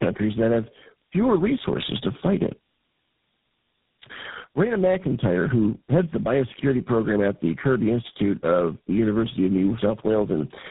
countries that have fewer resources to fight it. Raina MacIntyre, who heads the biosecurity program at the Kirby Institute of the University of New South Wales in